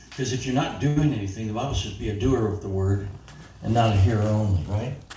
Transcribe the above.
Because if you're not doing anything, the Bible says, "Be a doer of the word, and not a hearer only." Right?